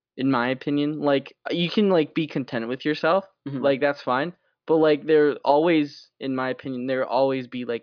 In my opinion, like you can like be content with yourself, mm-hmm. like that's fine. But like there always, in my opinion, there always be like